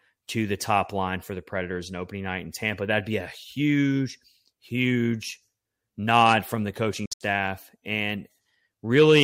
to the top line for the Predators in opening night in Tampa. That'd be a huge, huge nod from the coaching staff and really